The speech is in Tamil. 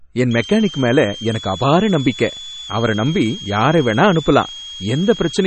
என் மெக்கானிக் மேல எனக்கு அபார நம்பிக்கை. அவர நம்பி யாரை வேணா அனுப்பலாம். எந்த பிரச்சினையா